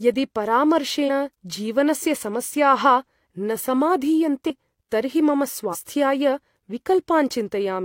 यदि परामर्शेन जीवनस्य समस्याः न समाधीयन्ते तर्हि मम स्वास्थ्याय विकल्पान् चिन्तयामि।